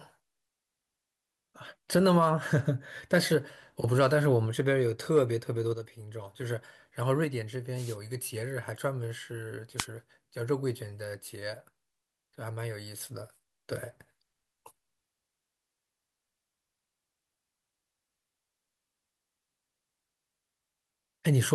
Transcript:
嗯真的吗？但是我不知道，但是我们这边有特别特别多的品种，就是，然后瑞典这边有一个节日，还专门是就是叫肉桂卷的节，就还蛮有意思的。对，哎，你说